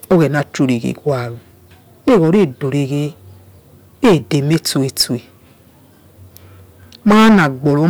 oghena chi oreghe waro ikpegoro edo reghei edemestosto managbo